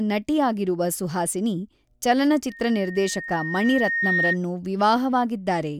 ನಟಿಯಾಗಿರುವ ಸುಹಾಸಿನಿ, ಚಲನಚಿತ್ರ ನಿರ್ದೇಶಕ ಮಣಿರತ್ನಂರನ್ನು ವಿವಾಹವಾಗಿದ್ದಾರೆ.